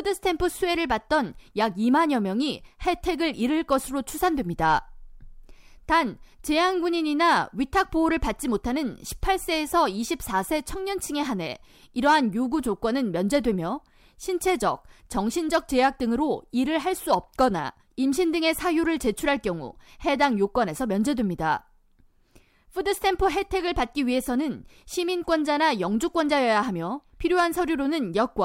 푸드스탬프 수혜를 받던 약 2만여 명이 혜택을 잃을 것으로 추산됩니다. 단, 재향군인이나 위탁보호를 받지 못하는 18세에서 24세 청년층에 한해 이러한 요구 조건은 면제되며 신체적, 정신적 제약 등으로 일을 할 수 없거나 임신 등의 사유를 제출할 경우 해당 요건에서 면제됩니다. 푸드스탬프 혜택을 받기 위해서는 시민권자나 영주권자여야 하며 필요한 서류로는 여권,